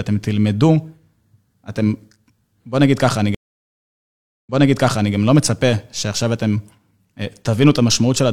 ואתם תלמדו, אתם... בוא נגיד ככה, אני גם לא מצפה שעכשיו אתם אה, תבינו את המשמעות של